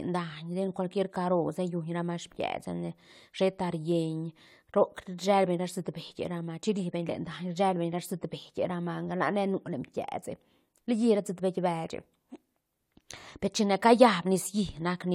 len daiñ den cual quier caro se guñ ra manga ptiese ne sheta rien roc rshel beñ ra sutbeï ra manga, chin ri beñ len daiñ rshel beñ ra sutbeïe ra manga lane nu len ptiese liyi ra sutbeï beche, pe chine ca llab nicií nac ni